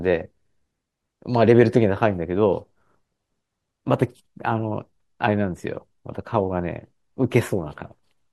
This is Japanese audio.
で、まあレベル的には高いんだけど、また、あの、あれなんですよ。また顔がね、受けそうな顔。